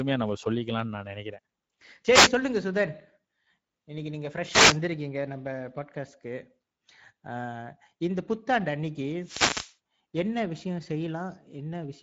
பெருமையா நம்ம சொல்லிக்கலாம்னு நான் நினைக்கிறேன் சரி சொல்லுங்க சுதன் இன்னைக்கு நீங்க ஃப்ரெஷ்ஷா வந்திருக்கீங்க நம்ம பாட்காஸ்ட்க்கு இந்த புத்தாண்டு அன்னைக்கு என்ன விஷயம் செய்யலாம் என்ன